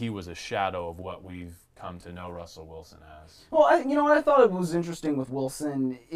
was a shadow of what we've come to know Russell Wilson as. Well, I, you know what I thought it was interesting with Wilson